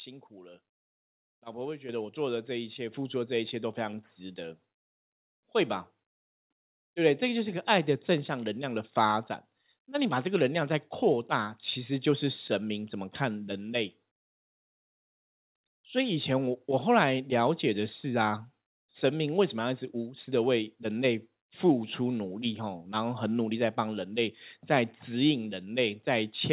辛苦了。”老婆会觉得我做的这一切、付出的这一切都非常值得，会吧？对不对？这个就是个爱的正向能量的发展。那你把这个能量再扩大，其实就是神明怎么看人类。所以以前我我后来了解的是啊，神明为什么要一直无私的为人类付出努力？吼，然后很努力在帮人类，在指引人类，在牵